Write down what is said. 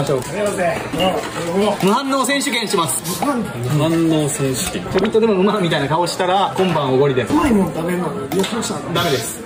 しょう無反応選手権します無反応選手権ちょびっとでもうまみたいな顔したら今晩おごりですうまいもん食べるのダメです